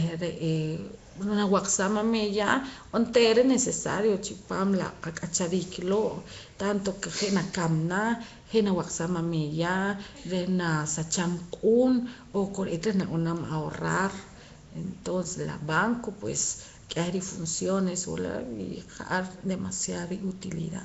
re'ee nab'aq saam ameeya onteera necesario chipaam la qak'achariik loo' tanto ke je' nakamana je' nawaqsaam ameeya reh naa sacham q'uun o kore'eet reh nab'anam ahorrar entonces la banco pues k'eh rifunciones wula ja'ar demaciado riutulidad